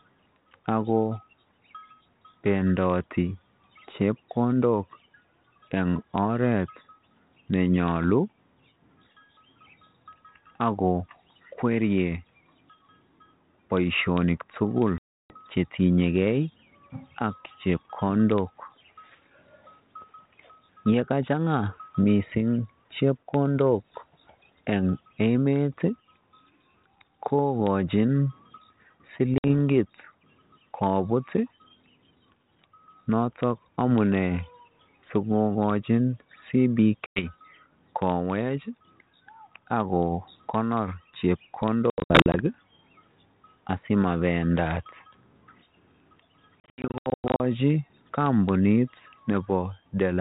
ak ko bendoti chepkondok en oreet nenyolu ak ko kwerie boishonik tukul chetinyeke ak chepkondok, yekachanga mising chepkondok eng emet kokochin silingit kobut notok amune sikokochin CBK kowech ak kokonor chepkondok alak asimabendaat, kikokochi kombunit nebo